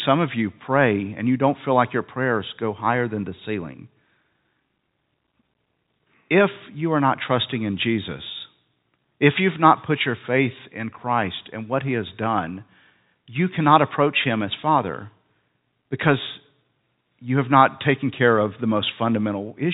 some of you pray and you don't feel like your prayers go higher than the ceiling. If you are not trusting in Jesus, if you've not put your faith in Christ and what he has done, you cannot approach him as Father because you have not taken care of the most fundamental